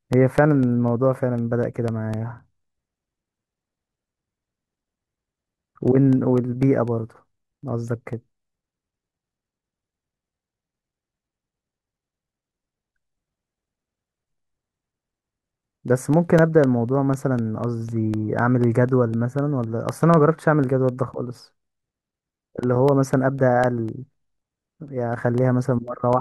هي فعلا الموضوع فعلا بدأ كده معايا وال- والبيئة برضه قصدك كده بس ممكن أبدأ الموضوع مثلا قصدي أعمل جدول مثلا ولا أصل أنا ما جربتش أعمل جدول ده خالص اللي هو مثلا أبدأ أقل يعني أخليها مثلا مرة